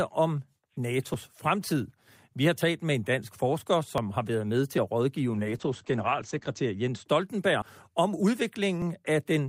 om NATO's fremtid. Vi har talt med en dansk forsker, som har været med til at rådgive NATO's generalsekretær Jens Stoltenberg om udviklingen af den